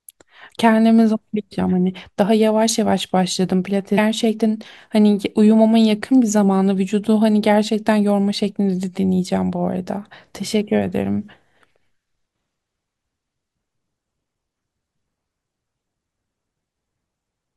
Kendimi zorlayacağım hani daha yavaş yavaş başladım pilates gerçekten hani uyumamın yakın bir zamanı vücudu hani gerçekten yorma şeklinde de deneyeceğim bu arada. Teşekkür ederim.